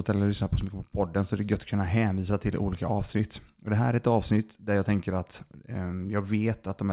eller lyssnat på så mycket på podden så det är gött att kunna hänvisa till olika avsnitt. Och det här är ett avsnitt där jag tänker att um, jag vet att de här